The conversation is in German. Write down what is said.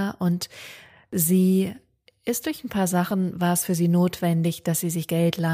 und sie ist durch ein paar Sachen, war es für sie notwendig, dass sie sich Geld